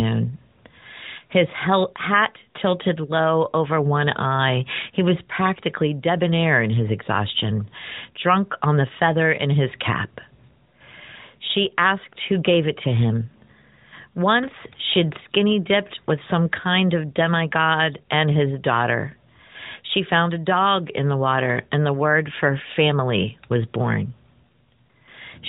His hel- hat tilted low over one eye, he was practically debonair in his exhaustion, drunk on the feather in his cap. She asked who gave it to him. Once she'd skinny dipped with some kind of demigod and his daughter. She found a dog in the water, and the word for family was born.